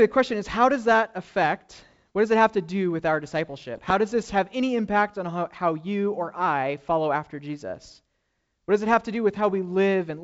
the question is how does that affect, what does it have to do with our discipleship? How does this have any impact on how, how you or I follow after Jesus? What does it have to do with how we live and